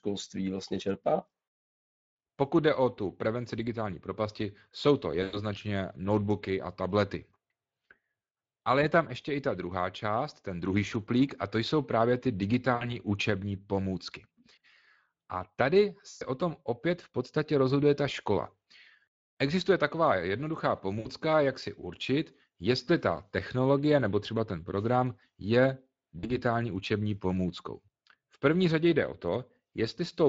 školství vlastně čerpá? Pokud jde o tu prevenci digitální propasti, jsou to jednoznačně notebooky a tablety. Ale je tam ještě i ta druhá část, ten druhý šuplík, a to jsou právě ty digitální učební pomůcky. A tady si o tom opět v podstatě rozhoduje ta škola. Existuje taková jednoduchá pomůcka, jak si určit, jestli ta technologie nebo třeba ten program je digitální učební pomůckou. V první řadě jde o to, jestli s tou